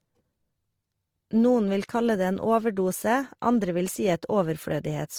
Noen vil kalle det en overdose, andre vil si et overflødighetshorn.